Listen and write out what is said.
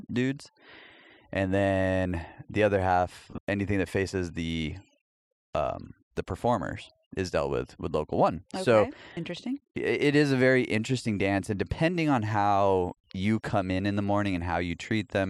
dudes. And then the other half, anything that faces the um, the performers is dealt with with local one. Okay. So interesting. It is a very interesting dance, and depending on how you come in in the morning and how you treat them,